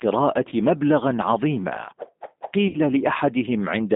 للقراءه مبلغا عظيما قيل لاحدهم عند